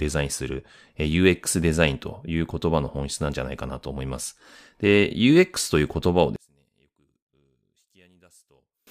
デザインする、え UX デザインという言葉の本質なんじゃないかなと思います。で、UX という言葉をですね、よく引き合いに出すと、